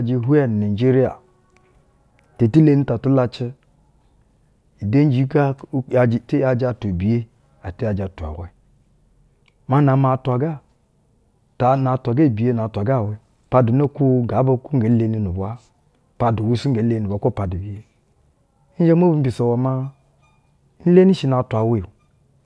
hwɛɛ nu-unayijeriya, te eti leni ta atɛ lacɛ nudenji ga u ‘ya ti iyajɛ atwa biye atɛ ‘iyajɛ atwa-awɛ. Maa na-amɛ atwa ga, ta, na atwa ga biye na atwa ga awɛ, pad una kuƞ, ga aba kuƞnge leni nu ubwa? Padu wɛ suu nge leni nu-ubwa kwo padu biye? Nzhɛ mob u mbiso iwɛ maa nleni shin